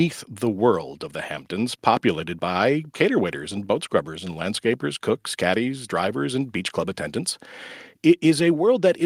the world of the Hamptons, populated by cater waiters and boat scrubbers and landscapers, cooks, caddies, drivers, and beach club attendants. It is a world that is